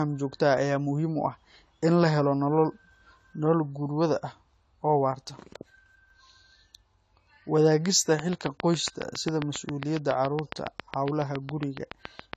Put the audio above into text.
joogto ah ayaa muhiim u ah in la helo nolol gurwada ah oo waarta. Wadaagista xilka qoyska, sida mas’uuliyadaha carruurta, hawlaha guriga,